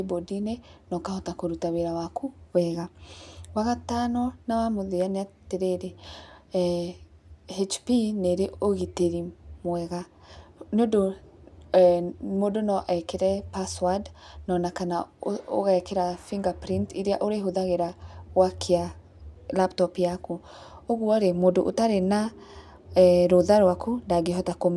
keyboard inĩ na ũkahota kũruta wĩra waku wega. Wagatano na wamũthia nĩ atĩrĩrĩ eeh hp nĩ rĩ ũgitĩri mwega nĩ ũndũ mũndũ no ekĩre password kana ũgekĩra finger prints iria ũrĩhũthagĩra gwakia laptop yaku, ũguo rĩ mũndũ ũtarĩ na rũtha rwaku ndangĩhota